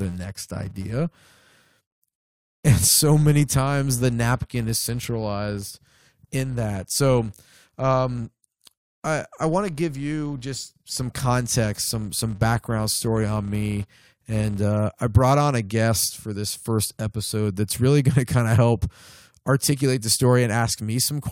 the next idea and so many times the napkin is centralized in that. So, um, I I want to give you just some context, some some background story on me, and uh, I brought on a guest for this first episode that's really going to kind of help articulate the story and ask me some